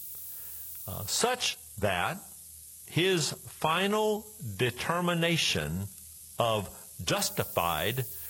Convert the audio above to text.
Uh, such that his final determination of justified